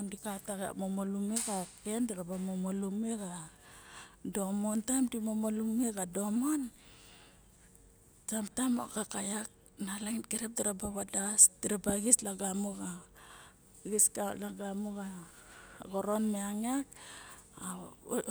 dikaiot ka momolu me ka ken diaraba momolu me ya domon taem di momolu me xa domon ka taem a nalaxin kirip diraba xis